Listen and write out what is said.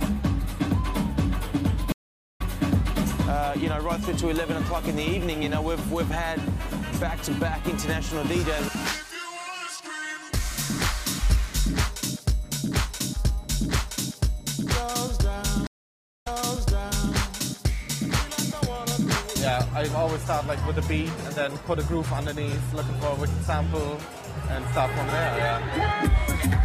you know, right through to 11 o'clock in the evening, you know, we've, we've had back-to-back international DJs. yeah, I always start like with a beat and then put a groove underneath, looking for a wicked sample, and start from there. Yeah.